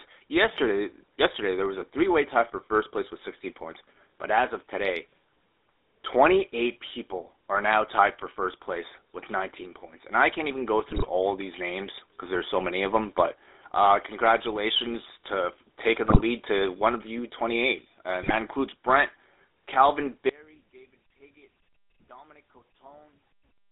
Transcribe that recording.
yesterday yesterday there was a three way tie for first place with 16 points, but as of today, 28 people are now tied for first place with 19 points, and I can't even go through all these names because there's so many of them. But uh, congratulations to taking the lead to one of you 28, and that includes Brent Calvin Berry,